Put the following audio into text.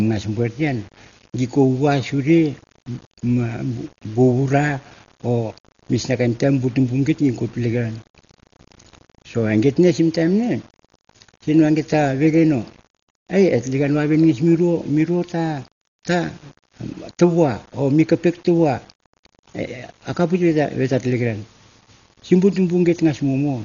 ge se wua sure i ura or misna time bu tumbu git ge telikaran so en git sim time ne git ge sim time ne sin git te vere no, git tilikaran sim va misna time mi ru ta wa or or kapik wa a kap witt ve et tilikaran sim bu git muumu ge